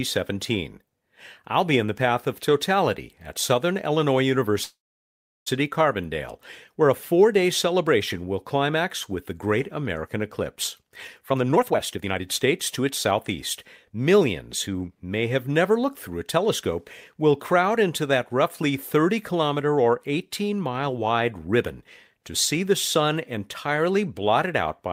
2017? I'll be in the path of totality at Southern Illinois University Carbondale, where a four day celebration will climax with the Great American Eclipse. From the northwest of the United States to its southeast, millions who may have never looked through a telescope will crowd into that roughly 30 kilometer or 18 mile wide ribbon to see the sun entirely blotted out by